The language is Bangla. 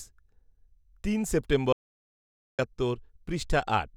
তিন সেপ্টেম্বর তিয়াত্তর পৃষ্ঠা আট